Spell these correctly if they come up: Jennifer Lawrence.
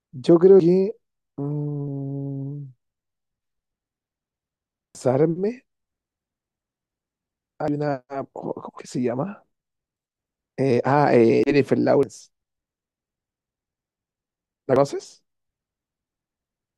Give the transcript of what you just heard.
Yo creo que mm, casarme. Hay una, ¿cómo cómo es que se llama? Eh, ah, eh, Jennifer Lawrence. ¿La conoces?